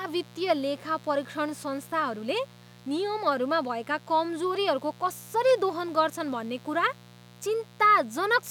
वित्तीय लेखापरीक्षण संस्थाहरूले नियमहरूमा भएका कमजोरीहरूको कसरी दोहन गर्छन् भन्ने कुरा चिन्ताजनक